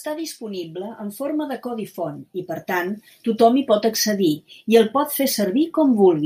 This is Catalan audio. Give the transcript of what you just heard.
disponible en forma de codi font i, per tant, tothom hi pot accedir i el pot fer servir com vulgui.